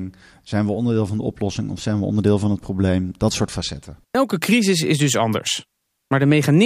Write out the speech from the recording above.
Zijn we onderdeel van de oplossing of zijn we onderdeel van het probleem? Dat soort facetten. Elke crisis is dus anders. Maar de